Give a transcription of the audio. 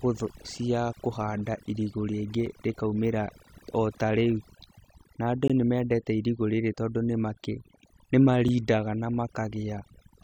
cia kũhanda irigũ rĩngĩ rĩkaumĩra otarĩu na andũ nĩ mendete irigũ rĩrĩ tondũ nĩ marindaga na makagia